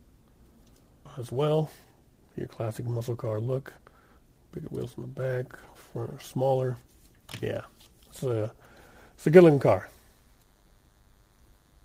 up as well. Your classic muscle car look. Bigger wheels in the back, front are smaller. Yeah, it's a, it's a good looking car.